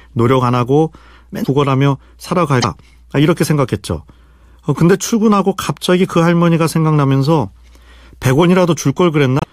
노력 안 하고 맨날 구걸하며 살아갈 거야. 아, 이렇게 생각했죠. 어, 근데 출근하고 갑자기 그 할머니가 생각나면서 100원이라도 줄 걸 그랬나?